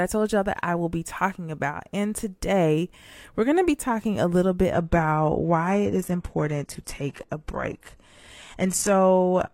I told y'all that I will be talking about. And today we're going to be talking a little bit about why it is important to take a break. And so